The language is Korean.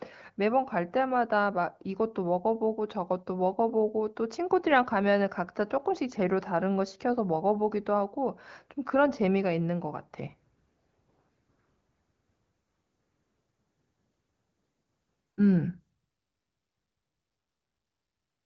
매번 갈 때마다 막 이것도 먹어보고 저것도 먹어보고 또 친구들이랑 가면은 각자 조금씩 재료 다른 거 시켜서 먹어보기도 하고 좀 그런 재미가 있는 것 같아. 음.